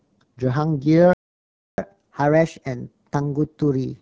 Jehangirr Haresh and Tanguturi